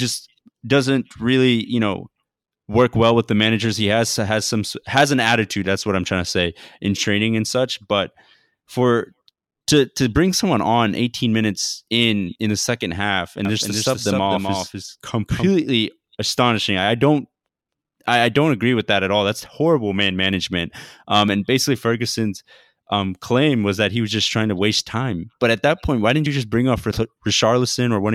just doesn't really you know work well with the managers he has has some has an attitude that's what i'm trying to say in training and such but for to to bring someone on 18 minutes in in the second half and just to sub them off is completely astonishing. I, don't I, I, don't agree with that at all. That's horrible man management. Um, and basically Ferguson's um, claim was that he was just trying to waste time. But at that point, why didn't you just bring off Richarlison or one